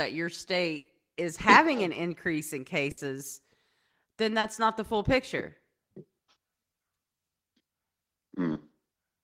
that your state is having an increase in cases, then that's not the full picture. Mm.